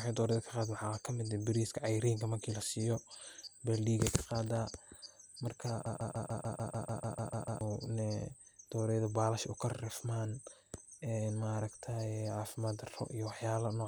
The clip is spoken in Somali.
waxeey doreyda ka qaado waxaa kamid eh bariska ceyrinka markii la siiyo ,baal dhhig ayeey ka qadaa ,markaa ineey doreyda baalasha karifmaan, ma aragtaaye cafimaad daro iyo waxyaalo